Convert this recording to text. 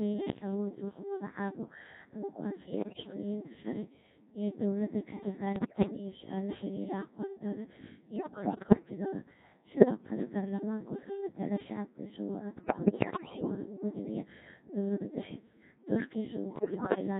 leeyahay awood uu ku magacaabo ama ku ansixiyo mas’uuliyiinta sare ee dowladda kadib baaritaan iyo su’aalo la xiriira aqoontooda iyo kartidooda. Sidoo kale baarlamaanka wuxuu matalaa shacabka isagoo codkooda iyo cabashadooda u gudbiya dowladda dhexe. Doorkiisa ugu weyn waa